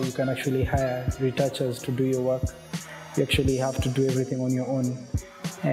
you can actually hire retouchers to do your work. You actually have to do everything on your own.